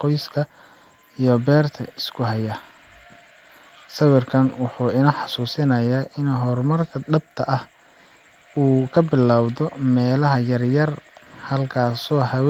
qoyska iyo beertaba isku haya. Sawirkan wuxuu ina xusuusinayaa in horumarka dhabta ahi uu ka bilowdo meelaha yar yar, halkaasoo